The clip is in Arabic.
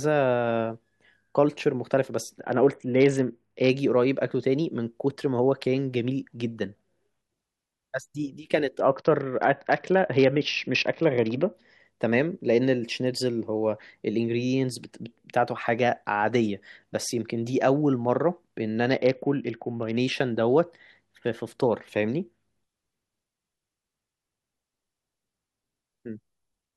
كالتشر مختلفة بس انا قلت لازم اجي قريب اكله تاني من كتر ما هو كان جميل جدا بس دي دي كانت اكتر أك- اكله هي مش مش اكله غريبه تمام لان الشنيتزل هو الانجريدينتس بتاعته حاجه عاديه بس يمكن دي اول مره ان انا اكل الكومباينيشن دوت في في فطار فاهمني مم.